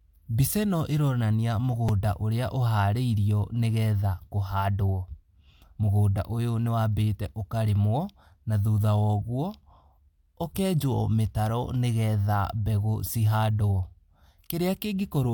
Mbica ĩno ĩronania mũgũnda ũrĩa ũharĩrio nĩgetha kũhandwo, mũgũnda ũyũ nĩ wambĩte ũkarĩmwo, na thũtha wogwo ũkenjwo mĩtaro nĩ getha mbegũ cihandwo, kĩrĩa kĩngĩkorwo